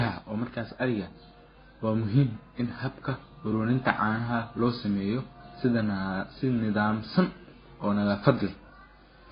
markas ariga waa muhiim In habka canaha lo sameyo si nadhamsan oo lo hubiyo